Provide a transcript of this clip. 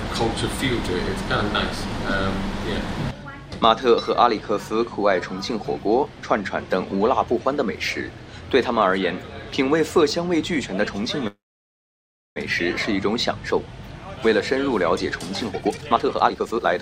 culture feel to it. It's kind of nice. Um, yeah. 马特和阿里克斯酷爱重庆火锅、串串等无辣不欢的美食。对他们而言，品味色香味俱全的重庆美食是一种享受。为了深入了解重庆火锅，马特和阿里克斯来